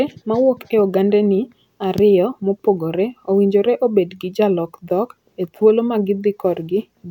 mawuok e ogandeni ariyo mopogore owinjore obed gi jalok dhok e thuolo ma gidhi korgi